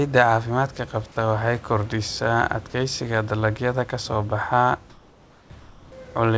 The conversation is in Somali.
Ciidda caafimaadka qabta waxay kordhisaa adkeysiga dalagyada ka soo baxa